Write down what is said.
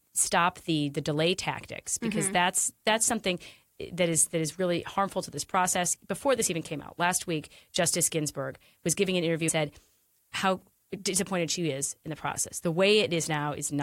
stop the the delay tactics because mm-hmm. that's that's something that is that is really harmful to this process. Before this even came out last week, Justice Ginsburg was giving an interview said how disappointed she is in the process. The way it is now is